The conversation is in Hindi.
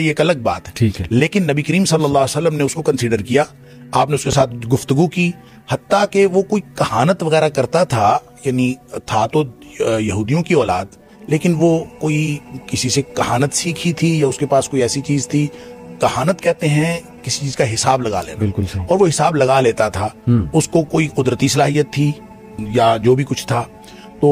ये एक अलग बात है ठीक है लेकिन नबी करीम सल्लल्लाहु अलैहि वसल्लम ने उसको कंसीडर किया आपने उसके साथ गुफ्तगु की हती के वो कोई कहानत वगैरह करता था यानी था तो यहूदियों की औलाद लेकिन वो कोई किसी से कहानत सीखी थी या उसके पास कोई ऐसी चीज़ थी कहानत कहते हैं किसी चीज़ का हिसाब लगा लेना बिल्कुल और वो हिसाब लगा लेता था हम्म। उसको कोई कुदरती सलाहियत थी या जो भी कुछ था तो